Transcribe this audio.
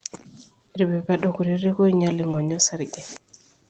irpepedo kutitik oinyal ing'onyo osarge